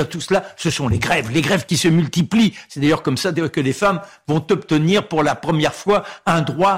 tout cela, ce sont les grèves, les grèves qui se multiplient. C'est d'ailleurs comme ça que les femmes vont obtenir pour la première fois un droit